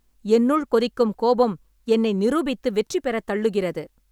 என்னுள் கொதிக்கும் கோபம் என்னை நிரூபித்து வெற்றிபெறத் தள்ளுகிறது.